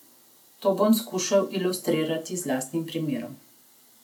To bom skušal ilustrirati z lastnim primerom.